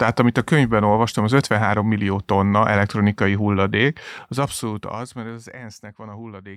tehát amit a könyvben olvastam, az 53 millió tonna elektronikai hulladék, az abszolút az, mert ez az ENSZ-nek van a hulladék